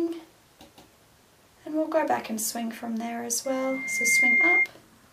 And we'll go back and swing from there as well. So swing up.